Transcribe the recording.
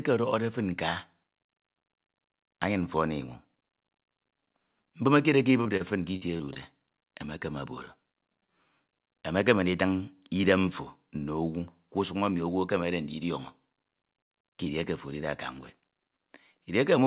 eke ọdọhọde fin ka anyin mfo ana inwuñ mbine kied eke ibupde tin kitie odude emekeme oboro emekeme nditiñ idem mfo nno owu kusun emi owu ekemede ndidiọñọ idieke ofo edide aka ñwed ndieke